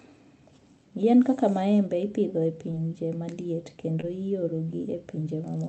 Yien kaka maembe ipidho e pinje ma liet, kendo iorogi e pinje mamoko.